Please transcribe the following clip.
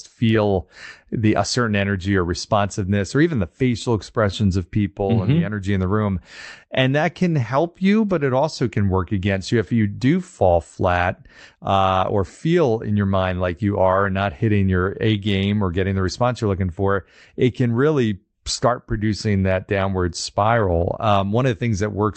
feel the a certain energy or responsiveness or even the facial expressions of people mm-hmm. and the mm-hmm. energy in the room. And that can help you, but it also can work against you if you do fall flat uh, or feel in your mind like you are not hitting your A game or getting the response you're looking for. It can really start producing that downward spiral. Um, one of the things that works